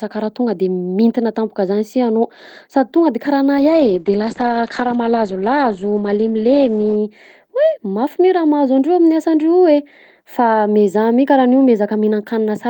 karaha tonga de mintina tampoka zany si anao sady tonga de karaha nahia e de lasa karahq malazolazo, malemilemy. Oy! Mafy ne raha mahazo andreo amin'ny asandreo io e fa miezaha mi karaha an'io miezaka mihinan-kanina